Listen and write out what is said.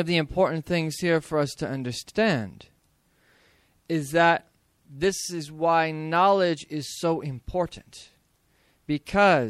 of the important things here for us to understand is that this is why knowledge is so important because